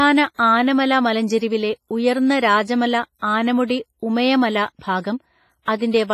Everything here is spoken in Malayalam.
ആനമല മലഞ്ചെരിവിലെ ഉയർന്ന രാജമല ആനമുടി ഉമയമല ഭാഗം അതിന്റെ